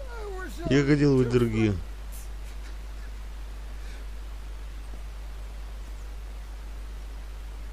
Я ходил вы другие.